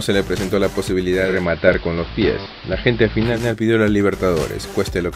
se le presentó la posibilidad de rematar con los pies. La gente al final pidió a los Libertadores, cueste lo que